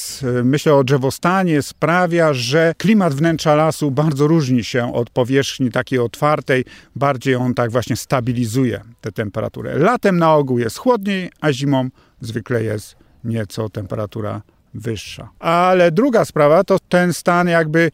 e, myślę o drzewostanie, sprawia, że klimat wnętrza lasu kwasu bardzo różni się od powierzchni takiej otwartej, bardziej on tak właśnie stabilizuje tę temperaturę. Latem na ogół jest chłodniej, a zimą zwykle jest nieco temperatura wyższa. Ale druga sprawa to ten stan jakby